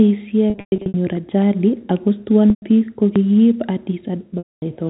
Garishek chekinyor ajali akostuan piik kokikiip Addis Ababa